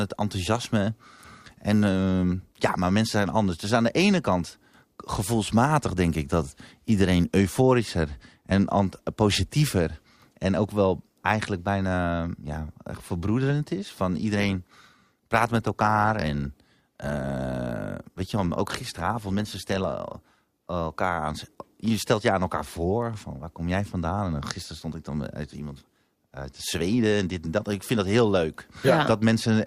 het enthousiasme. En ehm, ja, maar mensen zijn anders. Dus aan de ene kant, gevoelsmatig denk ik dat iedereen euforischer en positiever. En ook wel eigenlijk bijna ja, echt verbroederend is. Van iedereen praat met elkaar. En eh, weet je wel, ook gisteravond, mensen stellen elkaar aan, je stelt je aan elkaar voor. Van waar kom jij vandaan? En gisteren stond ik dan uit iemand uit Zweden en dit en dat. Ik vind dat heel leuk. Dat mensen